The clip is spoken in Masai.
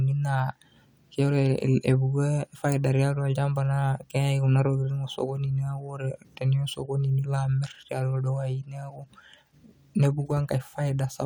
oore epuku faida tiatua olchamba naa keyae kuuna tokitin osokoni niaku ore teniya osokoni nilo amir tiatua ildukai nepuku enkae faida sapuk